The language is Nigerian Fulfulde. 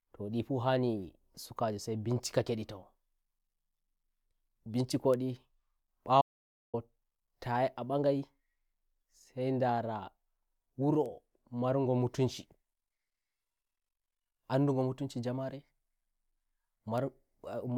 ndi fu hani sukajosai mbincika ke ndi taumbinci ndi mbawo kanboto mbagai sai ndara wuro margo mutunci andugo mutuncin njamare"mar wo